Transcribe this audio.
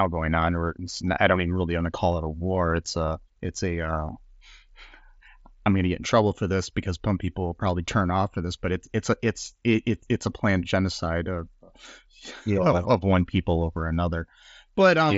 going on or i don't even really want to call it a war it's a it's a uh, I'm going to get in trouble for this because some people will probably turn off for this, but it's it's a it's it, it's a planned genocide of, yeah. of, of one people over another. But um,